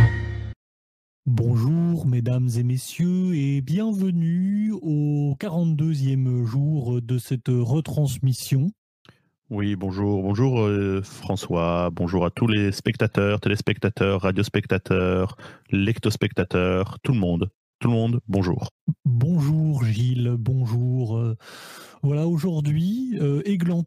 Bonjour mesdames et messieurs et bienvenue au 42e jour de cette retransmission. Oui, bonjour, bonjour euh, François, bonjour à tous les spectateurs, téléspectateurs, radiospectateurs, lectospectateurs, tout le monde, tout le monde, bonjour. Bonjour Gilles, bonjour. Euh, voilà, aujourd'hui, euh,